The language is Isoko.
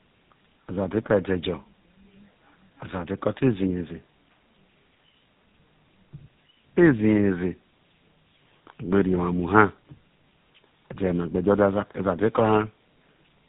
o̱ za deko ede jo oza deko te zihe ze te zihe ze o gberu oma mu ha e̱de yena gbe jo̱ o̱za deko ha